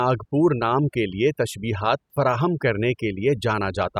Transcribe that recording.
ناگپور نام کے لیے تشبیہات فراہم کرنے کے لیے جانا جاتا